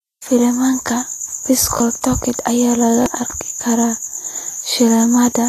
filimkee pascal tokodi ayaan ka arki karaa shineemada